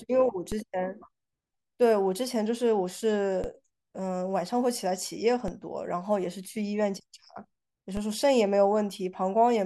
因为我之前，对，我之前就是我是，嗯、晚上会起来起夜很多，然后也是去医院检查，也就是说肾也没有问题，膀胱也